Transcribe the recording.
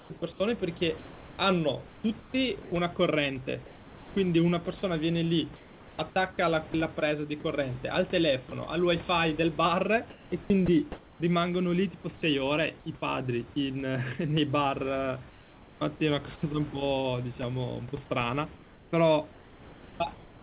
queste persone perché hanno tutti una corrente. Quindi una persona viene lì, attacca la, la presa di corrente al telefono, al wifi del bar e quindi rimangono lì tipo sei ore i padri in nei bar. Infatti è una cosa un po', diciamo, un po' strana, però i bar-